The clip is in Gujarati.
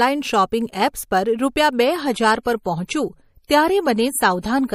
ઑનલાઈન શૉપિંગ એપ્સ પર રૂપિયા બે હજાર પર પહોંચું ત્યારે મને સાવધાન